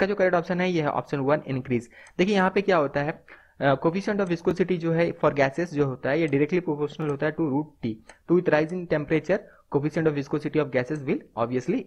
जो correct option है ये है ऑप्शन वन इंक्रीज देखिए यहाँ पे क्या होता है कोफिशियंट ऑफ विस्कोसिटी जो है फॉर गैसेस जो होता है ये डायरेक्टली प्रोपोर्शनल होता है to root T to with rise in temperature coefficient of viscosity of gases will obviously